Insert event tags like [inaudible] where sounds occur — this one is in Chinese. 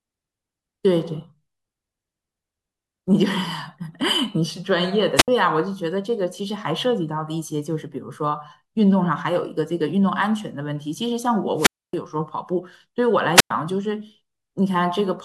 对对，你就是 [laughs] 你是专业的，对呀，我就觉得这个其实还涉及到的一些，就是比如说运动上还有一个这个运动安全的问题。其实像我，有时候跑步对于我来讲，就是你看这个